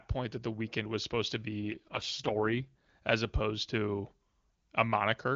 point that the Weeknd was supposed to be a story as opposed to a moniker.